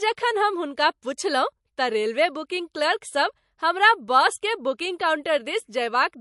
जखन हम हुनका पुछलहुँ तँ रेलवे बुकिङ्ग क्लर्कसभ हमरा बसके बुकिङ्ग काउण्टर दिस जयबाक